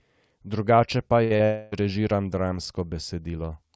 Drugače pa je, režiram dramsko besedilo.